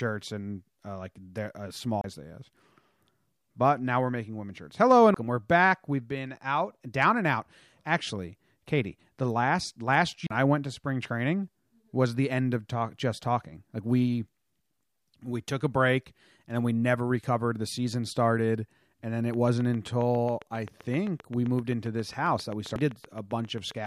shirts and uh, like a uh, small size they is. But now we're making women's shirts. Hello and welcome. We're back. We've been out, down and out. Actually, Katie, the last last I went to spring training was the end of talk, just talking. Like we we took a break and then we never recovered. The season started and then it wasn't until I think we moved into this house that we started We did a bunch of scattered